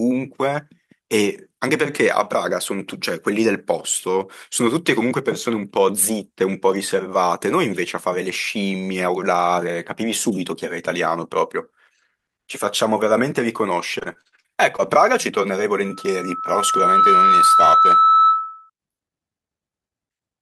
ovunque, e anche perché a Praga sono tu- cioè quelli del posto, sono tutte comunque persone un po' zitte, un po' riservate. Noi invece a fare le scimmie, a urlare, capivi subito chi era italiano proprio. Ci facciamo veramente riconoscere. Ecco, a Praga ci tornerei volentieri, però sicuramente non in estate.